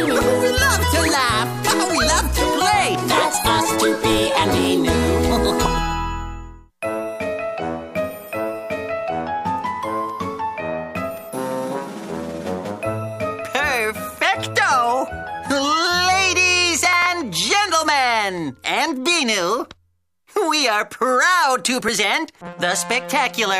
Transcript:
we love to laugh, we love to play. That's us, Toopy and Binoo. Perfecto! Ladies and gentlemen, and Binoo, we are proud to present the spectacular,